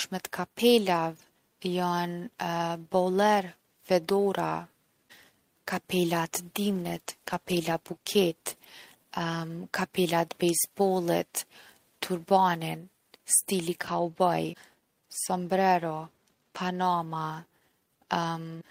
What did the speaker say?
t’kapelave jon boler, fedora, kapela t’dimnit, kapela buketë kapela t’bejzbollit, turbani, stili kauboj, sombrero, panama